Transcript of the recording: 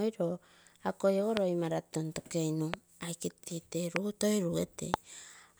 oilo akoi ogo loi mara tontokeinu aiketeteni toi rugei.